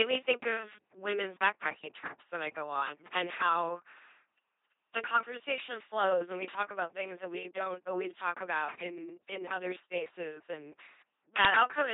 made me think of women's backpacking trips that I go on and how the conversation flows and we talk about things that we don't always talk about in in other spaces and that outcome